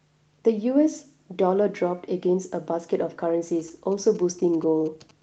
the U S dollar dropped against a basket of currencies also boosting gold